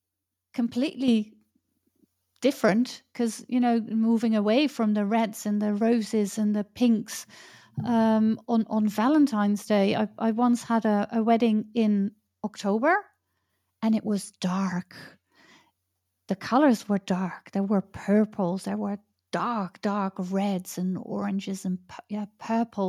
completely different because, you know, moving away from the reds and the roses and the pinks um, on, on Valentine's Day. I, I once had a, a wedding in October and it was dark. The colors were dark. There were purples, there were dark, dark reds and oranges and yeah, purples.